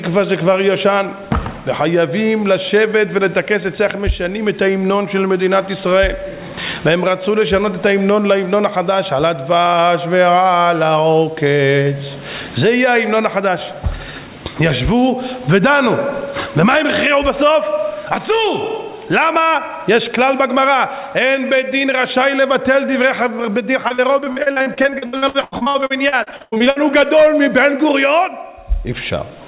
זה כבר ישן, וחייבים לשבת ולטכס את שיח משנים את ההמנון של מדינת ישראל והם רצו לשנות את ההמנון להמנון החדש על הדבש ועל העוקץ זה יהיה ההמנון החדש ישבו ודנו ומה הם הכריעו בסוף? אסור! למה? יש כלל בגמרא, אין בית דין רשאי לבטל דברי חבר, בית דין חברו אלא אם כן גדול ממנו בחוכמה ובמניין ומילן הוא גדול מבן גוריון? אפשר.